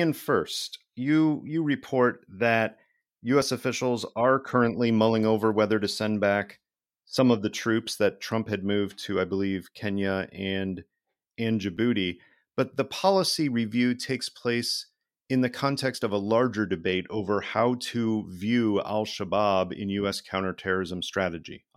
first. You you report that US officials are currently mulling over whether to send back some of the troops that Trump had moved to I believe Kenya and and Djibouti, but the policy review takes place in the context of a larger debate over how to view al Shabaab in U.S. counterterrorism strategy.